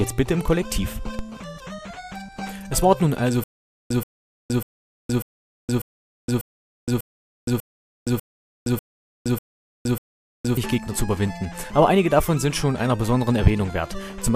jetzt bitte im Kollektiv. Es warten nun also massig Gegner zu überwinden, aber einige davon sind schon einer besonderen Erwähnung wert, zum